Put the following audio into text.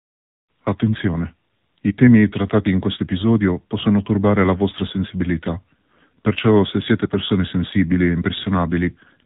Attenzione! I temi trattati in questo episodio possono turbare la vostra sensibilità, perciò se siete persone sensibili e impressionabili